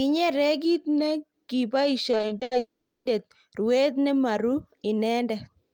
kinyere kito ne kiboisiondoi tyenindet ruet ne maru inendet